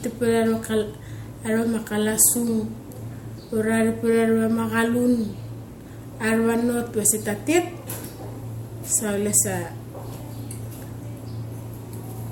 arva kalasung. Ura tai pat arvama kalun, arwa notdiwa asik ta tet sa chule sa